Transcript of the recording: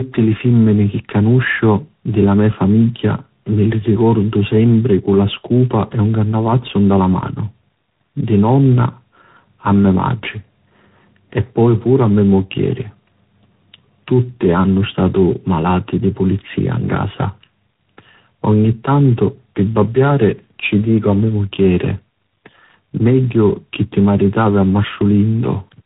Tutti li fimmini chi canusciu di la me famigghia mi li ricordu sempri cu la scupa e un cannavazzu nta la manu. Di nonna a me matri e poi puru a me mugghiri, tutti hannu statu malati di pulizi 'n casa. Ogni tanti pi babbiari ci dicu a me mugghieri: magghiu chi ti maritavi a Matru Lindu.